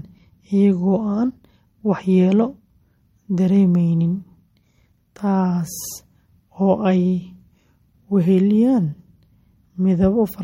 iyaga oo aan waxyeello dareemaynin, taas oo ay weheliyaan midabbo